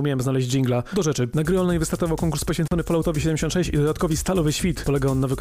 umiałem znaleźć jingla. Do rzeczy. Na Gryolnej wystartował konkurs poświęcony Falloutowi 76 i dodatkowi Stalowy Świt. Polega on na